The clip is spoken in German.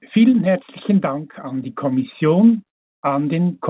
vielen herzlichen Dank an die Kommission, an den